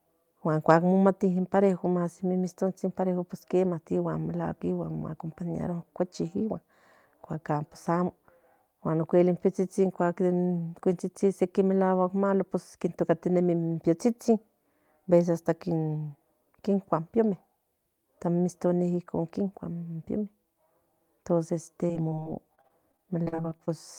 Cua momati in parejo más in mimistontsin parajo pues quema me la huakc iguan mo acompañarua cachi iguan cua amo pues amo guan ocuel un piotsitsin cuan in cuitsitsin sequin malos pues veces pues in kincua in piotsitsin ikan miston igual kinkua in piome melahuatl pues